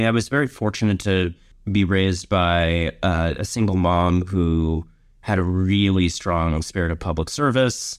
I was very fortunate to be raised by uh, a single mom who had a really strong spirit of public service.